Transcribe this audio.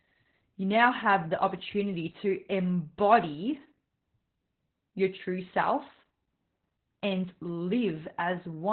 You now have the opportunity to embody your true self and live as